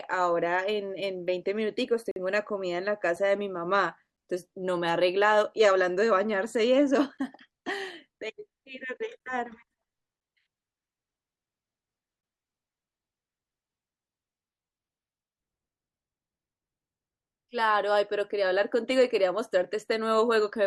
ahora en, en 20 minuticos tengo una comida en la casa de mi mamá. Entonces no me ha arreglado y hablando de bañarse y eso, tengo que ir a arreglarme. Claro, ay, pero quería hablar contigo y quería mostrarte este nuevo juego que me